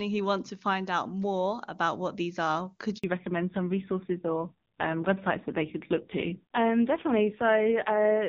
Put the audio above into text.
who want to find out more about what these are, could you recommend some resources or um, websites that they could look to? Um, definitely. So uh,